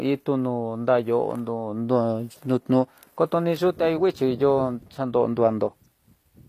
itu no nrayó no no kotoni yuté nguichí yo'o xando nduando.